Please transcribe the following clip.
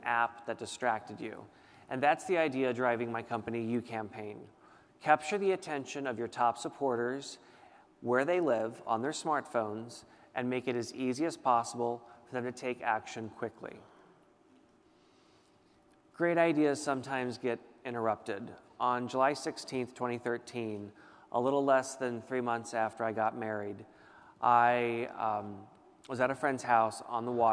app that distracted you. And that's the idea driving my company, uCampaign. Capture the attention of your top supporters, where they live, on their smartphones, and make it as easy as possible for them to take action quickly. Great ideas sometimes get interrupted. On July 16, 2013, a little less than three months after I got married, I um, was at a friend's house on the